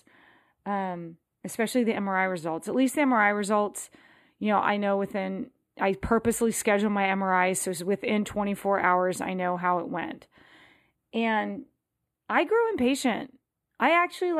Um, especially the MRI results. At least the MRI results, you know, I know within I purposely schedule my MRI so within 24 hours I know how it went. And I grow impatient. I actually